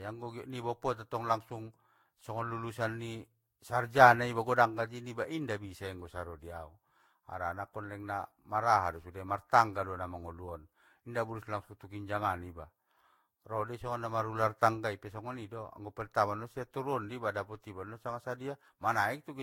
anggo giotniba poda tong langsung, songon lulusan ni, sarjana iba godang gaji niba, inda bisa anggo saro diau, harana kon leng maraha do sude martangga do namangoluon, inda bulus langsung tu ginjangan iba. Ro dei songon na mar ular tangga pe songoni do! Anggo pertama nasian toru on diba dapot iba non sanga sadia manaek tu